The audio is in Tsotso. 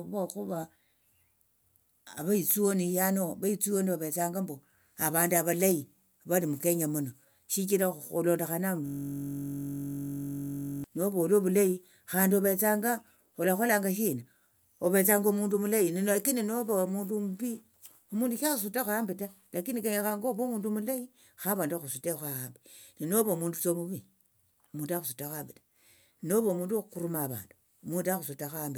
khuvo khuva avaitsioni yani viyitsioni vavetsanga mbu avandu avalayi vali mukenya muno shichira okhulondokhana novola ovulahi ovetsanga olakholanga shina ovetsanga omundu omulayi lakini novo omundu omumbii omundu shasutakho hambi ta lakini kenyekhanga ove omundu omulayi khavandu vakhusutakho hambi nenovo omundu tsa omuvi omundu akhusutakho hambi ta nova omundu wokhukuruma avandu omundu akhusutakho hambi